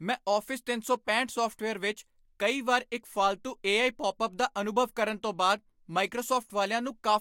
ਮੈਂ ਆਫ਼ਿਸ ਤਿੰਨ ਸੌ ਪੈਂਹਠ ਸਾੱਫਟਵੇਅਰ ਵਿੱਚ ਕਈ ਵਾਰ ਇੱਕ ਫਾਲਤੂ ਏ ਆਈ ਪੌਪਅਪ ਦਾ ਅਨੁਭਵ ਕਰਨ ਤੋਂ ਬਾਅਦ ਮਾਈਕ੍ਰੋਸਾੱਫਟ ਵਾਲਿਆਂ ਨੂੰ ਕਾਫ਼ੀ